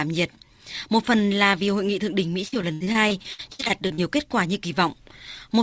nhiệt – một phần là vì hội nghị thượng đỉnh Mỹ Triều lần thứ hai chưa đạt được nhiều kết quả như kỳ vọng. Một